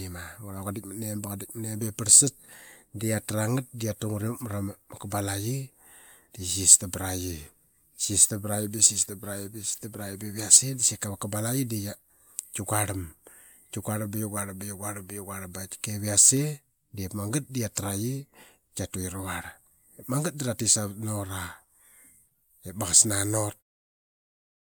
mra ma kabalayi. Dara sistam pra qi ba qia sistam pra qi ba qia qia sistam pra qi ba ip yase da sik ma kabalayi dii qia guarlam ba qia guarlam, ba qia guarlam ba yase diip magat da qiatra qi da qia tu qi ruarl. Magatt da ra tisavat nut aa ip maqasnas nut. Diip